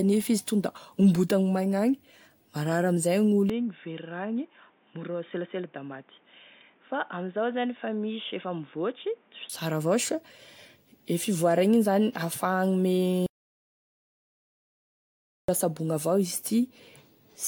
nify izy tonda hombotany maigny agny, marary amin'izay olo igny very ragny, mora selasela da maty, fa amin'izao zany fa misy efa mivoatry sy sara avao sha de fivoaragny igny zany hahafahagny me mora saboigny avao izy ity